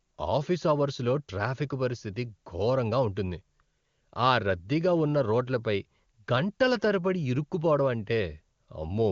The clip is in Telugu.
ఆఫీస్ అవర్సులో ట్రాఫిక్ పరిస్థితి ఘోరంగా ఉంటుంది. ఆ రద్దీగా ఉన్న రోడ్లపై గంటల తరబడి ఇరుక్కుపోవడం అంటే, ఆమ్మో!